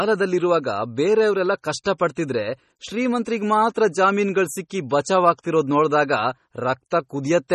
ಸಾಲದಲ್ಲಿರುವಾಗ ಬೇರೆಯವ್ರೆಲ್ಲ ಕಷ್ಟ ಪಡ್ತಿದ್ರೆ ಶ್ರೀಮಂತ್ರಿಗ್ ಮಾತ್ರ ಜಾಮೀನ್ಗಳ್ ಸಿಕ್ಕಿ ಬಚಾವಾಗ್ತಿರೋದ್ ನೋಡ್ದಾಗ ರಕ್ತ ಕುದ್ಯತ್ತೆ.